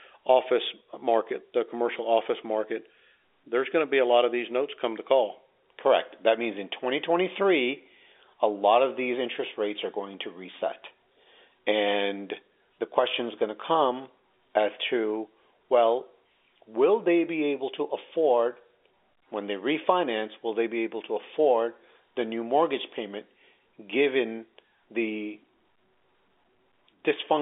office market, the commercial office market, there's going to be a lot of these notes come to call Correct. That means in 2023, a lot of these interest rates are going to reset. And the question is going to come as to, well, will they be able to afford, when they refinance, will they be able to afford the new mortgage payment given the